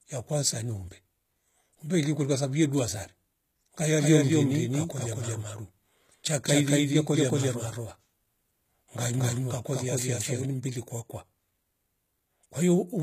ya kwanza ni umbe, umbe li kweru kwasabu yedua sari ngaya lio mndeni ngakolia maru cha kaili ngekolia marua ngaluwa ngakolia fia nsha ngunimbile kwakwa kwahio